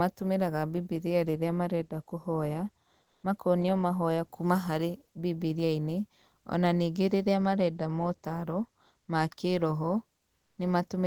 matũmĩraga bibilia rĩrĩa marenda kũhoya, makonio mahoya kuma harĩ bibilia-inĩ,o na ningĩ rĩrĩa marenda motaro, ma kĩĩroho, nĩ matũmĩraga